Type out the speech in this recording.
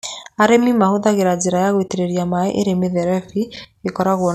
Arĩmi mahũthagĩra njĩra ya gũitĩrĩria maaĩ ĩrĩ mĩberethi ĩkĩragwo